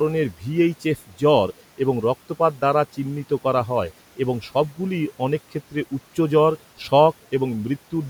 ধরণের ভি.এইচ.এফ, জ্বর এবং রক্তপাত দ্বারা চিহ্নিত করা হয় এবং সবগুলিই অনেক ক্ষেত্রে উচ্চ জ্বর, শক এবং মৃত্যুর